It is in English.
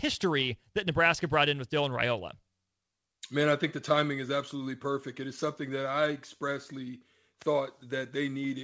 history that Nebraska brought in with Dylan Raiola. Man, I think the timing is absolutely perfect. It is something that I expressly thought that they needed.